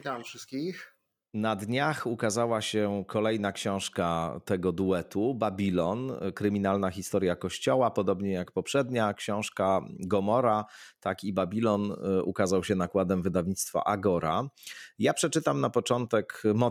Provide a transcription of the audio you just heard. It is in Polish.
witam wszystkich. Na dniach ukazała się kolejna książka tego duetu, Babilon, kryminalna historia kościoła, podobnie jak poprzednia książka Gomora, tak i Babilon e, ukazał się nakładem wydawnictwa Agora. Ja przeczytam na początek